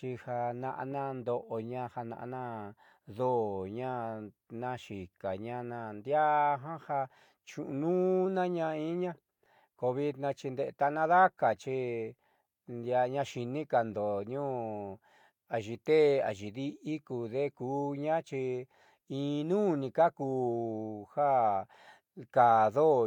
xi ja na'ana ndo'oñaa jana'ana do'oña naaxi'ikaña naan ndiaa ja ja xuunu'unaaña iiña ko vitnaa nde'e tanadaka xi ndiaa ayiinkaando tniuu ayi te'e ayii adi'i kude kuuña xi innu'un nika ku ja kaa doáña